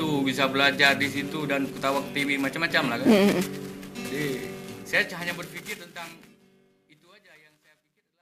bisa belajar di situ dan ketawa ke TV macam-macam lah kan. Jadi saya hanya berpikir tentang itu aja yang saya pikir